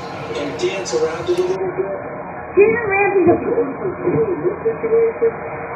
and dance around a little bit. Jalen Ramsey's a beast. in this situation,